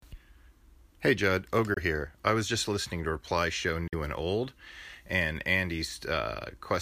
Hey, Judd, Ogre here. I was just listening to Reply Show New and Old and Andy's uh,